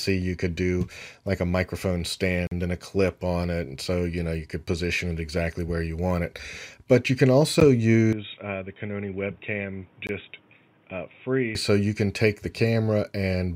you could do like a microphone stand and a clip on it. And so, you know, you could position it exactly where you want it. But you can also use uh, the Kinoni webcam just uh, free so you can take the camera and